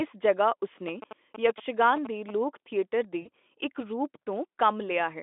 ਇਸ ਜਗ੍ਹਾ ਉਸਨੇ ਯਕਸ਼ਗਾਨ ਦੇ ਲੋਕ ਥੀਏਟਰ ਦੇ ਇੱਕ ਰੂਪ ਤੋਂ ਕੰਮ ਲਿਆ ਹੈ।